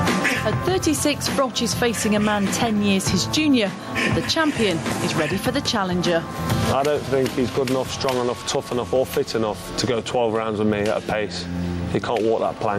At 36, Froch is facing a man 10 years his junior, but the champion is ready for the challenger. I don't think he's good enough, strong enough, tough enough or fit enough to go 12 rounds with me at a pace. He can't walk that plank